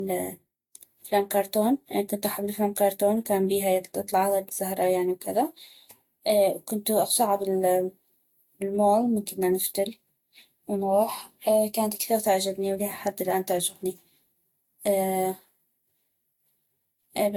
الأفلام الكارتون لان كنتو احبم بيها يطلون بيها زهرة وكذا اي وكنتو اغشعا بالمول من كنا نفتل ونغوح كانت كثيغ تعجبني ولي حد الآن تعجبني اي